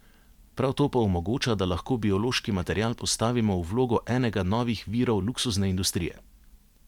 Prav to pa omogoča, da lahko biološki material postavimo v vlogo enega novih virov luksuzne industrije.